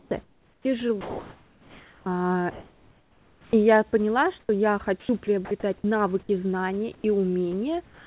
это тяжело. А, и я поняла, что я хочу приобретать навыки, знания и умения,